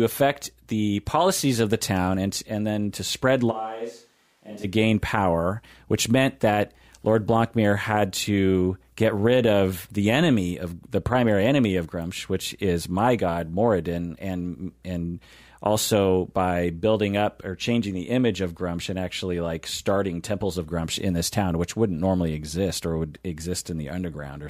affect the policies of the town and and then to spread lies and to gain power, which meant that Lord Blancmere had to get rid of the enemy of the primary enemy of Gruumsh, which is my god Moradin, and and also by building up or changing the image of Gruumsh and actually like starting temples of Gruumsh in this town, which wouldn't normally exist or would exist in the underground or